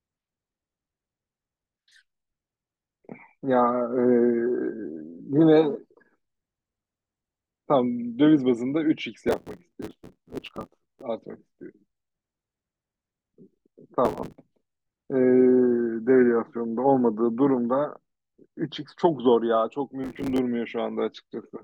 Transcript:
Ya e, yine tam döviz bazında üç x yapmak istiyorsun. 3 kat artmak istiyorsun. Tamam. E, devalüasyonda olmadığı durumda üç x çok zor ya. Çok mümkün durmuyor şu anda açıkçası.